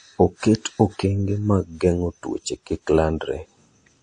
Oket okenge mag geng'o tuoche kik landre.